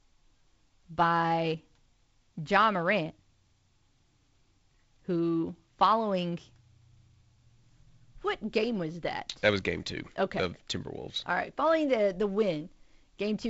by Ja Morant, who following what game was that? That was game two. Okay. Of Timberwolves. All right. Following the the win, game two